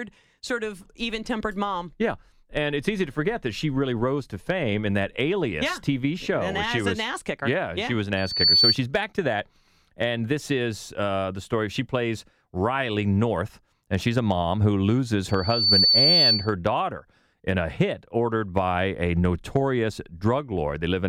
sort of even tempered mom. Yeah. And it's easy to forget that she really rose to fame in that Alias yeah. TV show. And as she was, an ass kicker. Yeah, yeah, she was an ass kicker. So she's back to that. And this is uh, the story. She plays Riley North, and she's a mom who loses her husband and her daughter in a hit ordered by a notorious drug lord. They live in